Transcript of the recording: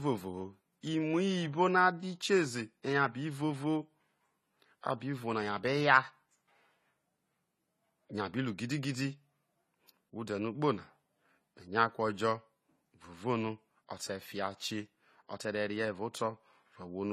vevovo ho imu iyibo no i kie ze eye abi vovo abi vovo abi vovo yo̱ abe ya yo abi ro gidigidi ode̱ no ukpo na me nyaku ojo o vovo no o te fi a kie o̱ te rro rri evao oto woho ohwono̱